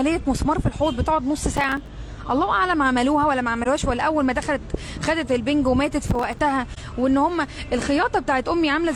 عمليه مسمار في الحوض بتقعد نص ساعه الله اعلم عملوها ولا ما عملوهاش ولا اول ما دخلت خدت البنج وماتت في وقتها وان هم الخياطه بتاعت امي عامله